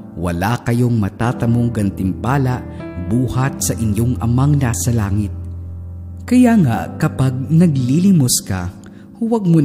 wala kayong matatamong gantimpala buhat sa inyong amang nasa langit. Kaya nga kapag naglilimos ka, huwag mo